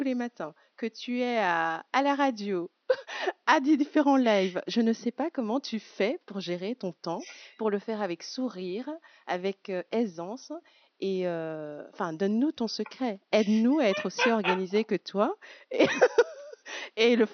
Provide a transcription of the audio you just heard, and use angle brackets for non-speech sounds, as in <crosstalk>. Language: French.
les matins, que tu es à, à la radio, à des différents lives. Je ne sais pas comment tu fais pour gérer ton temps, pour le faire avec sourire, avec euh, aisance. Et euh, enfin, donne-nous ton secret. Aide-nous à être aussi organisé que toi. <laughs> Et, le